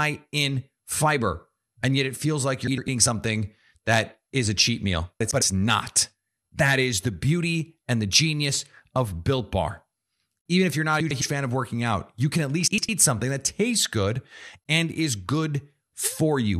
high in fiber. And yet it feels like you're eating something that is a cheat meal, but it's not. That is the beauty and the genius of Built Bar. Even if you're not a huge fan of working out, you can at least eat something that tastes good and is good for you.